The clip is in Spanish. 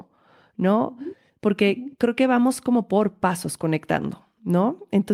¿no? Porque creo que vamos como por pasos conectando. ¿no? Entonces,